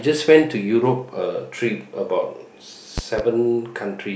just went to Europe uh trip about seven countries